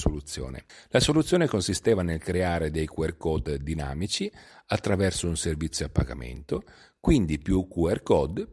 soluzione. La soluzione consisteva nel creare dei QR code dinamici attraverso un servizio a pagamento, quindi più QR code,